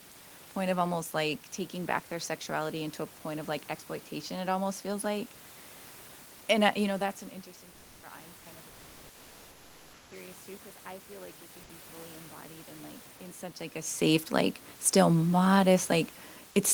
point of almost like taking back their sexuality into a point of like exploitation, it almost feels like. And, uh, you know, that's an interesting place where I'm kind of like, curious too because i feel like it can be fully embodied and like in such like a safe like still modest like it's